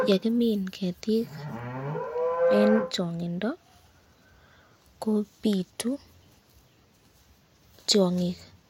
yekimin ketik eng chongindo ko bitu tyongik